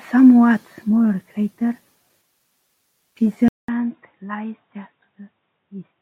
somewhat smaller crater Tisserand lies just to the east.